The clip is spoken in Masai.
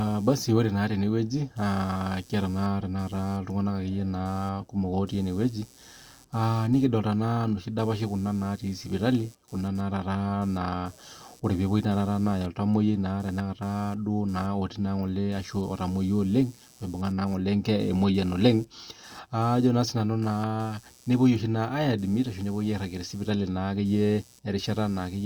Ore naa tene kiata iltung'ana kumok otii enewueji nikidolita nooshi dapashi natii sipitali naa ore pee epuoi Aya olntamuoyiai Tanakata oibunga Ng'ole emoyian oleng nepuoi Ng'ole aidimit ashu nepuoi Ng'ole airajie tee sipitali erishata